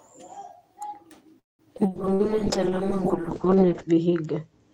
eneikununo enchalan oonkulupok te Vihiga